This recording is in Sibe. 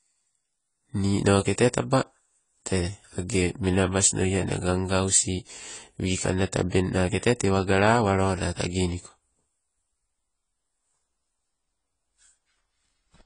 Ninoke tee taba tee age menabas noie ninang gaugausi wikangna tabeng nake tee tewa galawaloda taginiko.